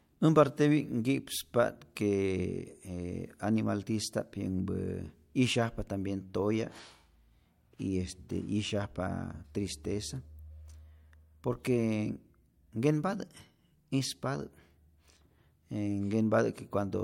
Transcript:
Äj mpartepi'k nki'pspa't que je animaltistap yänhpä 'yisyajpa tambien toya' y este 'yisyajpa tristeza por que nkenpatä, ispatä, e nkenpatä que cuando